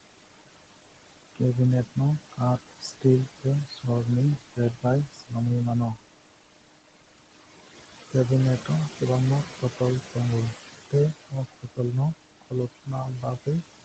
Cabinet no kath steel tei sor ni plate bai swlamwui mano. Cabinet o kwbangma khotol tongo tei o khotol no kholopna bagwui